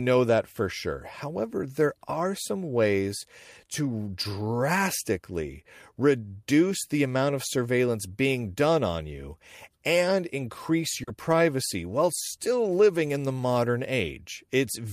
know that for sure. However, there are some ways to drastically reduce the amount of surveillance being done on you and increase your privacy while still living in the modern age. It's